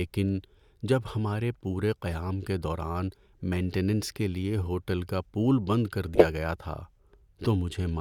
لیکن جب ہمارے پورے قیام کے دوران مینٹنینس کے لیے ہوٹل کا پول بند کر دیا گیا تھا تو مجھے